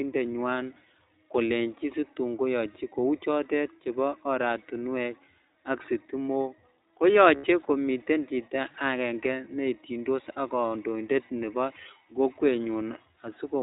nywan kolechi situn kayaiwok kou chotet chebo oratiwek ak sitimok ko yoche komiten chito aenge ne nomekei ak kandoinded kokwenyun